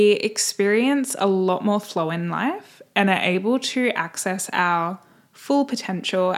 experience a lot more flow in life and are able to access our full potential,